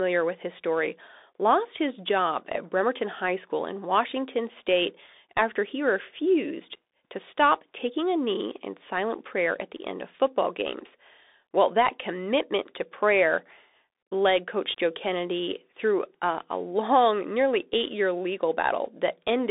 familiar with his story, lost his job at Bremerton High School in Washington State after he refused to stop taking a knee and silent prayer at the end of football games. Well, that commitment to prayer led Coach Joe Kennedy through a, a long, nearly eight year legal battle that ended